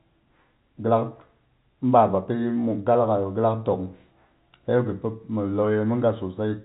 gilak inba bapi mukga laghaiya gilak tok'gh hei mi lyoyei miga so sai.